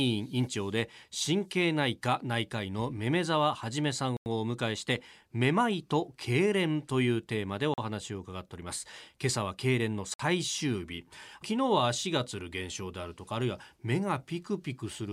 員委員長で神経内科内科医のめめ沢はじめさんをお迎えしてめまいと痙攣というテーマでお話を伺っております今朝は痙攣の最終日昨日は足がつる現象であるとかあるいは目がピクピクす